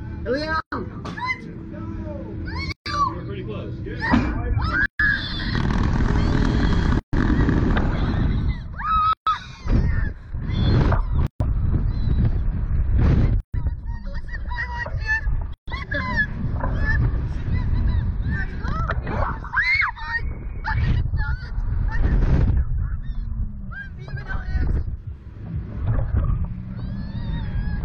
we go! What? We're pretty close. Yeah.